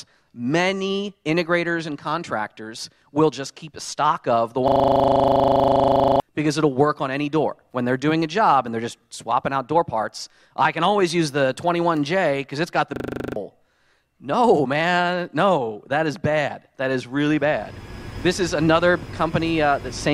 Many integrators and contractors will just keep a stock of the one because it'll work on any door. When they're doing a job and they're just swapping out door parts, I can always use the 21J because it's got the hole. No, man, no, that is bad. That is really bad. This is another company, uh, the same